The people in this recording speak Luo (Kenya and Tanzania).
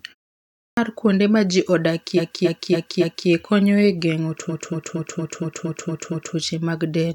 mar kuonde ma ji odakie konyo e geng'o tuoche mag del.